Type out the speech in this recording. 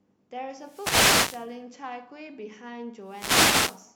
there is a food court selling Chai Kuih behind Joan's house